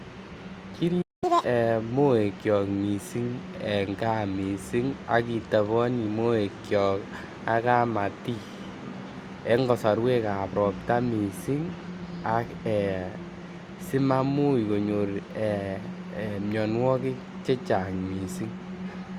Kiribe moekyok missing en gaa missing ak kitoboni moekyok ak kamatik en kosorwekab ropta missing ak ee simamuch konyor ee mionwokik chechang missing.